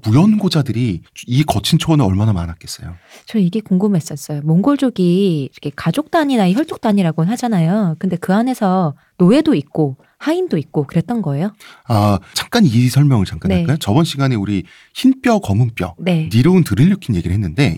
무연고자들이 이 거친 초원에 얼마나 많았겠어요. 저 이게 궁금했었어요. 몽골족이 이렇게 가족 단위나 혈족 단위라고 하잖아요. 근데 그 안에서 노예도 있고 하인도 있고 그랬던 거예요? 아 잠깐 이 설명을 잠깐 네. 할까요? 저번 시간에 우리 흰뼈 검은 뼈 네. 니로운 드릴루킨 얘기를 했는데